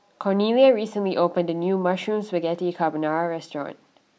Cornelia recently opened a new Mushroom Spaghetti Carbonara restaurant